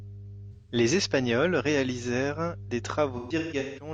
Les Espagnols réalisèrent des travaux d’irrigation le